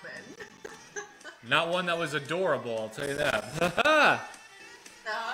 Not one that was adorable, I'll tell you that. Ha